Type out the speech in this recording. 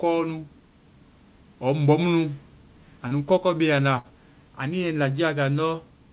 mɔkɔnu. ɔɔ ŋ bɔmunu anu kɔkɔ beya ŋnda. Anu yɛ ŋ lajii wa kɛ, andɔ,